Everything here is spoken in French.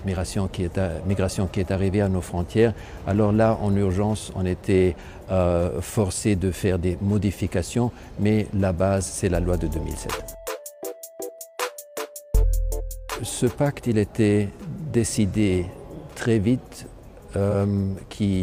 migration qui, est migration qui est arrivée à nos frontières, alors là, en urgence, on était forcé de faire des modifications, mais la base, c'est la loi de 2007. Ce pacte, il était décidé très vite euh, qui